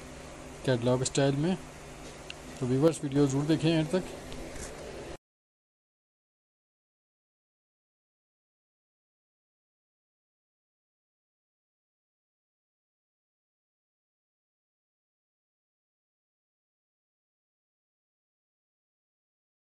catalogue style میں تو viewers video ضرور دیکھیں تک